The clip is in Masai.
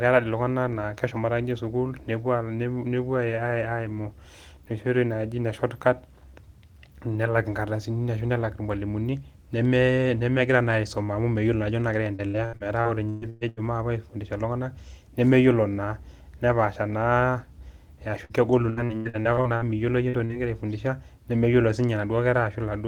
keetae doi iltung'ana naa keshomoito ake ninche sukuuli nepuo aimu noshi oitoi naaji ine shortcut, nelak nkardasini ashu nelak irmwalimuni nemegira naa ninye aesuma amu meyiolo ajo nyoo nagira aendelea metaa ore tenejo maape aifundishare iltung'ana nemeyiolo naa, nepaasha naa , kegolu naa ninye teneeku meyiolo entoki nikigira aifundisha nemeyiolo si ninche naduoo keraa ashu laduoo